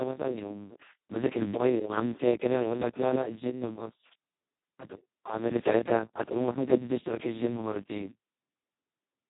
مثلا يقوم ماسك الباي ويقوم عامل فيها كده يقول لك لا لا الجيم مقصر هتقول اعمل ايه ساعتها هتقول روح مجدد اشتراك الجيم مرتين